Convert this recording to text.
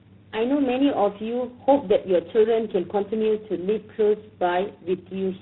I know many of you hope that your children can continue to live close by with you